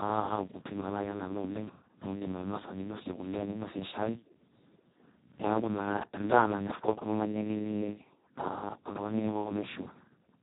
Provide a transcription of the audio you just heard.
metaa kenana oleng' naa iidim ainosa ninosie kule, ninosie shai. Neeku endaa nanyor pookin tungani akeyei aishu.